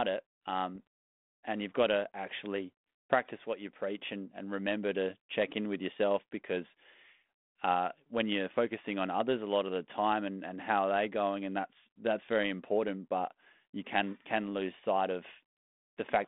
it. Um, and you've got to actually practice what you preach and, and remember to check in with yourself because uh, when you're focusing on others a lot of the time and, and how they going and that's that's very important but you can can lose sight of the fact